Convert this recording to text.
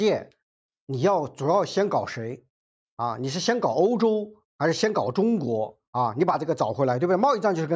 界，你要主要先搞谁啊？你是先搞欧洲还是先搞中国？啊，你把这个找回来，对不对？贸易战就是跟